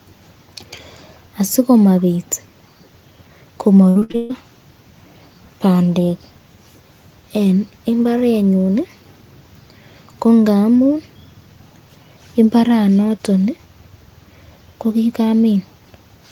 asikomabit komaruryo bandek eng imbarenyun ko ngamun imbarsnoton ko kikamin